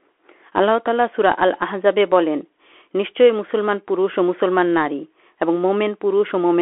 اللہ تعالی سورا الحضابسلمان پورش اور مسلمان ناری اور مومین پومین